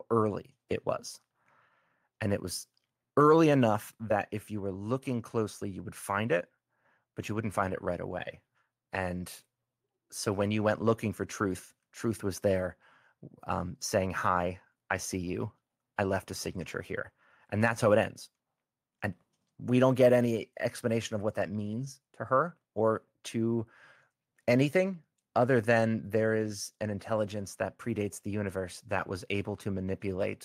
early it was and it was early enough that if you were looking closely you would find it but you wouldn't find it right away and so when you went looking for truth truth was there um, saying hi i see you i left a signature here and that's how it ends we don't get any explanation of what that means to her or to anything other than there is an intelligence that predates the universe that was able to manipulate